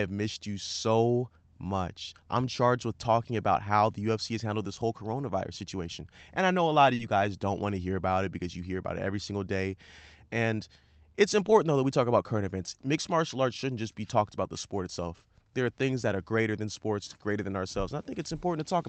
have missed you so much. I'm charged with talking about how the UFC has handled this whole coronavirus situation. And I know a lot of you guys don't want to hear about it because you hear about it every single day. And it's important, though, that we talk about current events. Mixed martial arts shouldn't just be talked about the sport itself there are things that are greater than sports, greater than ourselves. And I think it's important to talk